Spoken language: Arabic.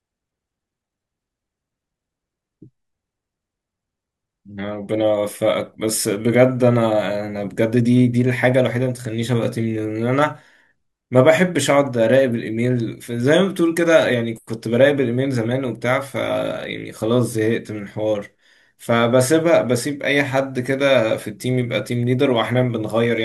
يا ربنا يوفقك بس بجد انا انا بجد دي دي الحاجة الوحيدة اللي ما تخلينيش ابقى تيم ليدر. ان انا ما بحبش اقعد اراقب الايميل ف- زي ما بتقول كده يعني كنت براقب الايميل زمان وبتاع ف يعني خلاص زهقت من الحوار فبسيبها بسيب اي حد كده في التيم يبقى تيم ليدر واحنا بنغير